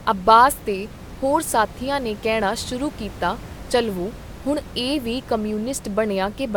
ਅੱਬਾਸ ਤੇ ਹੋਰ ਸਾਥੀਆਂ ਨੇ ਕਹਿਣਾ ਸ਼ੁਰੂ ਕੀਤਾ, ਚੱਲਵੋ, ਹੁਣ ਇਹ ਵੀ ਕਮਿਊਨਿਸਟ ਬਣਿਆਂ ਕੇ